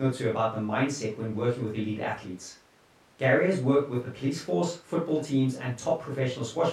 or two about the mindset when working with elite athletes. Gary has worked with the police force, football teams, and top professional squash